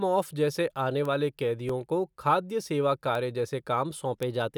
जैसे आने वाले कैदियों को खाद्य सेवा कार्य जैसे काम सौंपे जाते